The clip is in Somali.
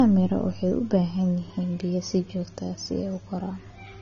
miro waxay u baahan yihiin biyo si joogto ah si ay u koraan.